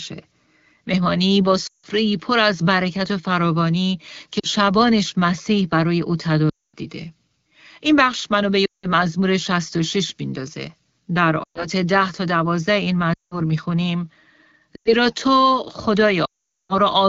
مهمانی با سفری پر از برکت و فراوانی که شبانش مسیح برای او تدارک دیده. این بخش منو به مزمور 66 میندازه. در آیات ده تا دوازده این مزمور میخونیم زیرا تو خدایا را